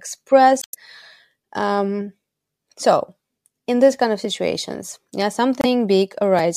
express um, so in this kind of situations yeah something big arises